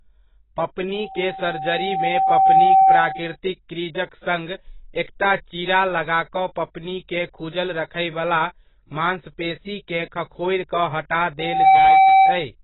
पपनीके सर्जरीमे पपनीक प्राकृतिक क्रीजक सङ्ग एकटा चीरा लगा कऽ पपनीकेँ खुजल रखैवला मांसपेशीकेँ खखोरि कऽ हटा देल जाइत छै।